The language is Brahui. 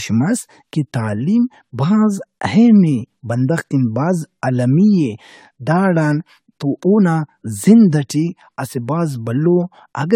مس کہ تعلیم بھاز اہم اے۔ بندغ کن بھاز المی اے۔ داڑان تو پو نا زندئٹی اسہ بھاز بھلو اگہ